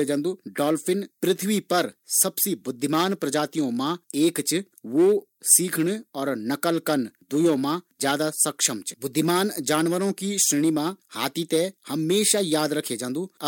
बुद्धिमान जानवरी की श्रेणी मा हाथी ते हमेशा याद करए जांदु,